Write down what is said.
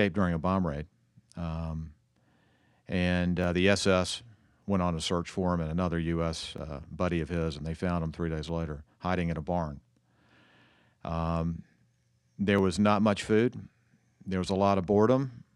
during a bomb raid. Um, and uh, the SS went on a search for him and another U.S. Uh, buddy of his, and they found him three days later, hiding in a barn. Um, there was not much food. There was a lot of boredom,